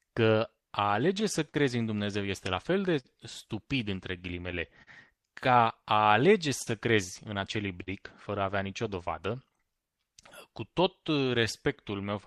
că a alege să crezi în Dumnezeu este la fel de stupid între ghilimele ca a alege să crezi în acel ibric, fără a avea nicio dovadă, cu tot uh, respectul meu